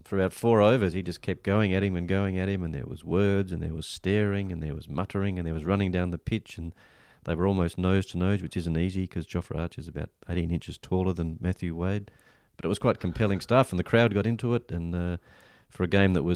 for about four overs. He just kept going at him and going at him, and there was words, and there was staring, and there was muttering, and there was running down the pitch, and they were almost nose to nose, which isn't easy because Jofra Archer is about 18 inches taller than Matthew Wade. But it was quite compelling stuff, and the crowd got into it, and. Uh, for a game that